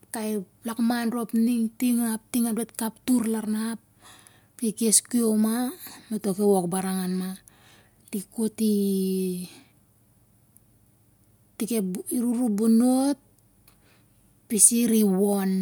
kai lakma rop ning ting ap ting ap dat kaptur larna ap diki kes kiom ma mato ki wok banangan ma di koti tik ep bon iruru bonot pisir iwon